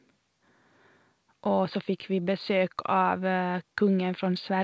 Og så fikk vi besøk av kongen fra Sverige.